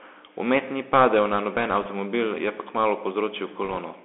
Omet ni padel na noben avtomobil, je pa kmalu povzročil kolono.